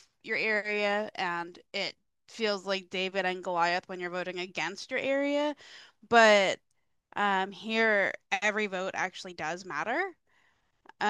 your area and it feels like David and Goliath when you're voting against your area. But um here every vote actually does matter.